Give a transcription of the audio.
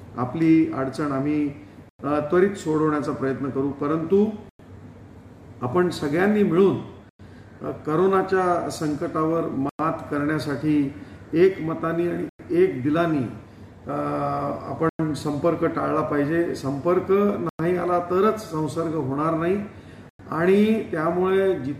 आपली अडचण आम्ही त्वरित सोडवण्याचा प्रयत्न करू परंतु आपण सगळ्यांनी मिळून करोनाच्या संकटावर मात करण्यासाठी एक मतानी आणि एक दिलानी आपण संपर्क टाळला पाहिजे संपर्क नाही आला तरच संसर्ग होणार नाही आणि त्यामुळे जिथे